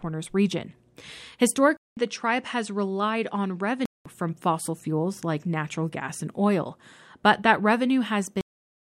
Corners region. Historically, the tribe has relied on revenue from fossil fuels like natural gas and oil but that revenue has been